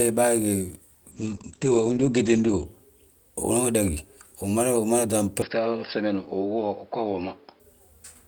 babége, tiw ndu ugétidiwi, unanwi dagi u- ummada to basg han somen uggawu woma.